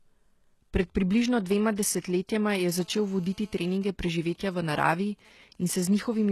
Pred približno dvema desetletjema je začel voditi treninge preživetja v naravi in se z njihovimi